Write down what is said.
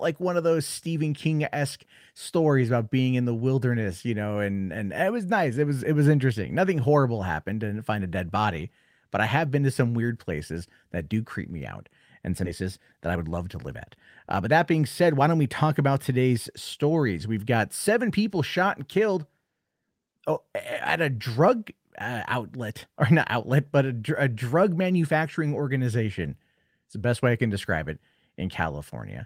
like one of those Stephen King esque stories about being in the wilderness, you know, and and it was nice. It was it was interesting. Nothing horrible happened. didn't find a dead body, but I have been to some weird places that do creep me out and some places that I would love to live at. Uh, but that being said, why don't we talk about today's stories? We've got seven people shot and killed oh, at a drug uh, outlet, or not outlet, but a, dr- a drug manufacturing organization. It's the best way I can describe it in California.